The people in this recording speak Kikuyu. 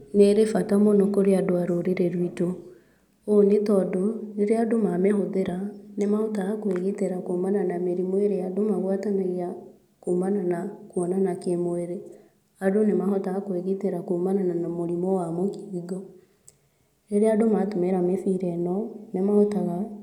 nĩrĩ bata mũno kũrĩ andũ a rũrĩrĩ rwitũ. Ũũ nĩ tondũ rĩrĩa andũ mamĩhũthĩra, nĩmahotaga kũĩgitĩra kumana na mĩrimũ ĩrĩa andũ magwatanagia kumana na kuonana kĩmwĩrĩ. Andũ nĩ mahotaga kũĩgitĩra kumana na mũrimũ wa mũkingo. Rĩrĩa andũ matũmĩra mĩbira ĩno nĩmahotaga